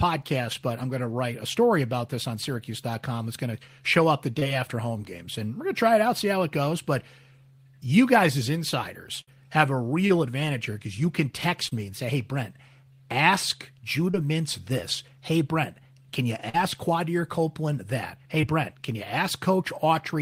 podcast but i'm going to write a story about this on syracuse.com it's going to show up the day after home games and we're going to try it out see how it goes but you guys as insiders have a real advantage here because you can text me and say, hey, Brent, ask Judah Mintz this. Hey, Brent, can you ask Quadir Copeland that? Hey, Brent, can you ask Coach Autry